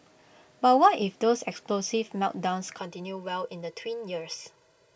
but what if those explosive meltdowns continue well in the tween years